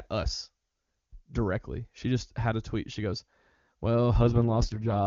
us directly. She just had a tweet. She goes, "Well, husband lost her job,